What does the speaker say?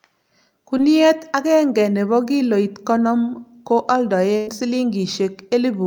guniet agenge nebo kiloit konom ko oldoen silingisiek elipu